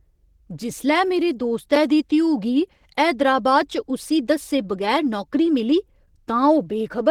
जिसलै मेरे दोस्तै दी धीऊ गी हैदराबाद च उस्सी दस्से बगैर नौकरी मिली तां ओह् बेखबर